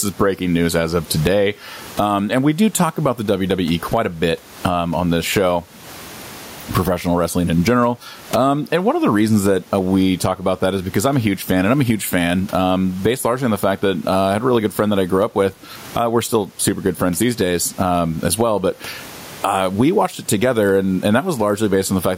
is breaking news as of today, um, and we do talk about the WWE quite a bit um, on this show, professional wrestling in general. Um, and one of the reasons that uh, we talk about that is because I'm a huge fan, and I'm a huge fan um, based largely on the fact that uh, I had a really good friend that I grew up with. Uh, we're still super good friends these days um, as well, but uh, we watched it together, and, and that was largely based on the fact